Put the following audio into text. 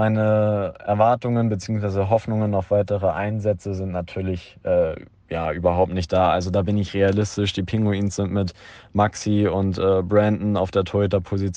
Meine Erwartungen bzw. Hoffnungen auf weitere Einsätze sind natürlich äh, ja überhaupt nicht da. Also da bin ich realistisch. Die Pinguins sind mit Maxi und äh, Brandon auf der toyota